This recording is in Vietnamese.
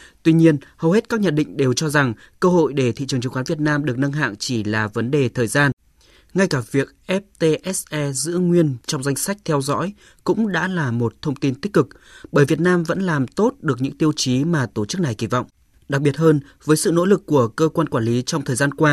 tuy nhiên, hầu hết các nhận định đều cho rằng cơ hội để thị trường chứng khoán Việt Nam được nâng hạng chỉ là vấn đề thời gian. Ngay cả việc FTSE giữ nguyên trong danh sách theo dõi cũng đã là một thông tin tích cực, bởi Việt Nam vẫn làm tốt được những tiêu chí mà tổ chức này kỳ vọng. Đặc biệt hơn, với sự nỗ lực của cơ quan quản lý trong thời gian qua,